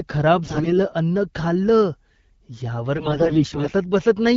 खराब झालेलं अन्न खाल्लं यावर माझा विश्वासच बसत नाहीये.